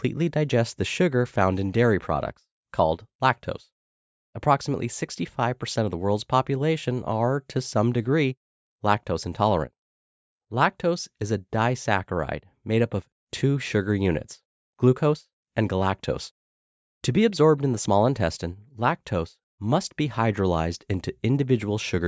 completely digest the sugar found in dairy products called lactose. Approximately 65% of the world's population are, to some degree, lactose intolerant. Lactose is a disaccharide made up of two sugar units, glucose and galactose. To be absorbed in the small intestine, lactose must be hydrolyzed into individual sugar